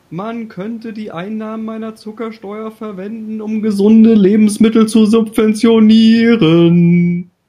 Man könnte die Einnahmen einer Zuckersteuer verwenden, um gesunde Lebensmittel zu subventionieren.